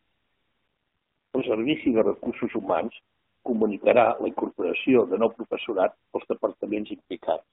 El Servici de Recursos Humans comunicarà la incorporació de nou professorat als Departaments implicats.